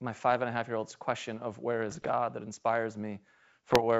my five and a half year old's question of where is God that inspires me for where